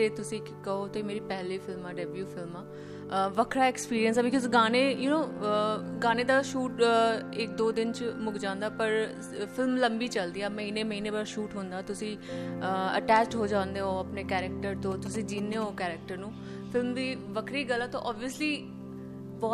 ਜੇ ਤੁਸੀਂ ਕਹੋ ਤੇ ਮੇਰੀ ਪਹਿਲੀ ਫਿਲਮਾਂ ਡੈਬਿਊ ਫਿਲਮਾਂ ਵੱਖਰਾ ਐਕਸਪੀਰੀਅੰਸ ਆ ਬਿਕਾਜ਼ ਗਾਣੇ ਯੂ نو ਗਾਣੇ ਦਾ ਸ਼ੂਟ ਇੱਕ ਦੋ ਦਿਨ ਚ ਮੁੱਕ ਜਾਂਦਾ ਪਰ ਫਿਲਮ ਲੰਬੀ ਚੱਲਦੀ ਆ ਮਹੀਨੇ ਮਹੀਨੇ ਬਾਅਦ ਸ਼ੂਟ ਹੁੰਦਾ ਤੁਸੀਂ ਅਟੈਚਡ ਹੋ ਜਾਂਦੇ ਹੋ ਆਪਣੇ ਕੈਰੈਕਟਰ ਤੋਂ ਤੁਸੀਂ ਜੀਨੇ ਹੋ ਕੈਰੈਕਟਰ ਨੂੰ ਫਿਲਮ ਦੀ ਵੱਖਰੀ ਗੱਲ ਆ ਤਾਂ ਆਬਵੀਅਸਲੀ ਬਹੁਤ